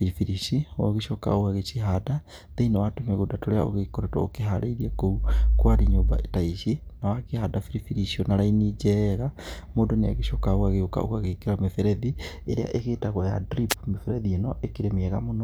Biribiri ici no ũgĩcokaga ũgagĩcihanda thĩiniĩ wa tũmĩgũnda tũrĩa ũgĩkoretwo ũkĩharĩirie kũu kwarĩ nyũmba ta ici, na wakĩhanda biribiri icio na raini njega, mũndũ nĩ agĩcokaga ũgagĩuka ũgagĩkĩra mĩberethi ĩrĩa ĩgĩtagwo ya drip. Mĩberethi ĩno ĩkĩrĩ mĩega mũno